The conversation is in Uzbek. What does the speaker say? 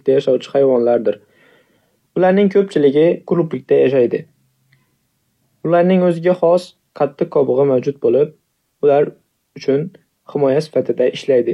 yashovchi hayvonlardir. Ularning ko'pchiligi quruqlikda yashaydi. Ularning o'ziga xos qattiq qobig'i mavjud bo'lib ular uchun himoya sifatida ishlaydi.